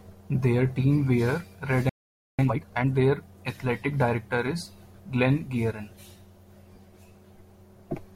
Their teams wear red and white and their athletic director is Glen Gearin.